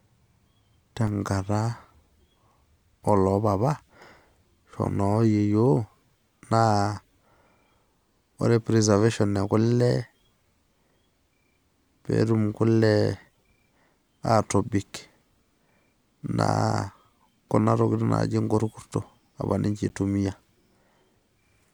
tenkata olopapa, ashu ono yieyio, naa ore preservation ekule, petum kule atobik, naa kuna tokiting naji nkukurso, apa ninche itumia.